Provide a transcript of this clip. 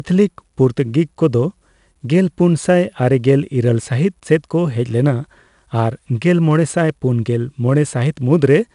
Catholic Portuguese ᱠᱚᱫᱚ ᱜᱮᱞᱯᱩᱱᱥᱟᱭ ᱟᱨᱮᱜᱮᱞ ᱤᱨᱟᱹᱞ ᱥᱟᱹᱦᱤᱛ ᱥᱮᱫ ᱠᱚ ᱦᱮᱡ ᱞᱮᱱᱟ ᱟᱨ ᱜᱮᱞᱢᱚᱲᱮᱥᱟᱭ ᱯᱩᱱᱜᱮᱞ ᱢᱚᱲᱮ ᱥᱟᱹᱦᱤᱛ ᱢᱩᱫᱽᱨᱮ